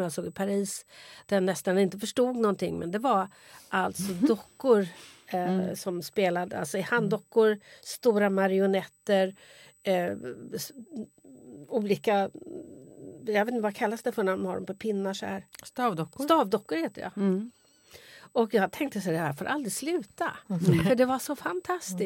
jag såg i Paris. Där jag nästan inte förstod någonting men det var alltså mhm. dockor eh, mm. som spelade, alltså handdockor, stora marionetter, eh, olika jag vet inte vad kallas det för när de har dem på pinnar så här? Stavdockor. Stavdockor heter jag. Mm. Och jag tänkte så det här får aldrig sluta. Mm. För det var så fantastiskt.